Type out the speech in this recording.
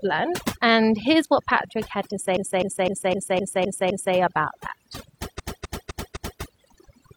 learn. And here's what Patrick had to say about that